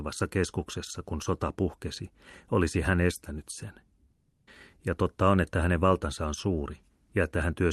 keskuksessa, kun sota puhkesi, olisi hän estänyt sen. Ja totta on, että hänen valtansa on suuri ja että hän